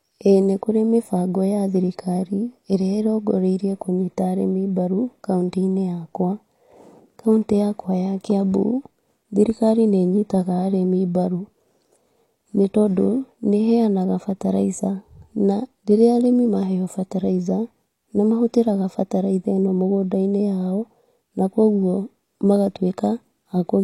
ĩĩ nĩ kũrĩ mĩbango ya thirikari, ĩrĩa ĩrongoreire kũnyita andũ mbaru kauntĩ-inĩ yakwa, kauntĩ yakwa ya kiambu, thirikari nĩ ĩnyitaga andũ mbaru, nĩ tondũ nĩ iheanaga bataraica, na rĩrĩa arĩmi maheo bataraica, nĩmahũthagĩra bataraitha ĩno thĩiniĩ wa mĩgũnda yao na kũgwo magatwĩka akũgĩa